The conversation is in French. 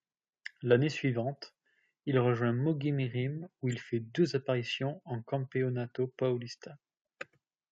L'année suivante, il rejoint Mogi Mirim, où il fait deux apparitions en Campeonato Paulista.